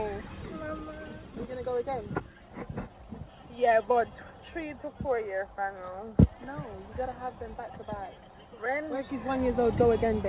Mama. You're gonna go again? Yeah, but three to four year final. No, you gotta have them back to back. When, when she's one years old, go again,